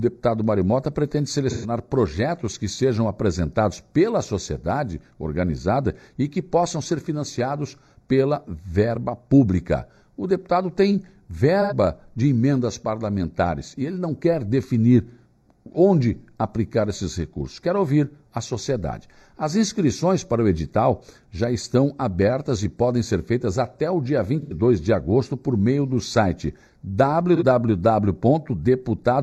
deputado Mário Mota pretende selecionar projetos que sejam apresentados pela sociedade organizada e que possam ser financiados pela verba pública. O deputado tem verba de emendas parlamentares e ele não quer definir onde aplicar esses recursos. Quero ouvir a sociedade. As inscrições para o edital já estão abertas e podem ser feitas até o dia 22 de agosto por meio do site www.deputado,